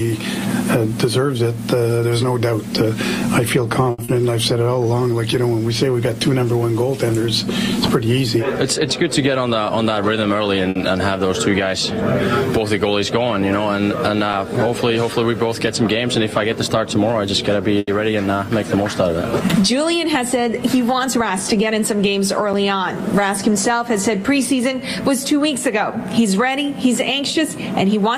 he uh, deserves it. Uh, there's no doubt. Uh, I feel confident. I've said it all along. Like you know, when we say we got two number one goaltenders, it's pretty easy. It's it's good to get on that on that rhythm early and, and have those two guys, both the goalies going. You know, and and uh, hopefully hopefully we both get some games. And if I get to start tomorrow, I just gotta be ready and uh, make the most out of it. Julien has said he wants Rask to get in some games early on. Rask himself has said preseason was two weeks ago. He's ready. He's anxious, and he wants